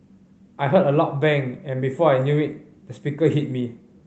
I heard a loud bang and before I knew it the speaker hit me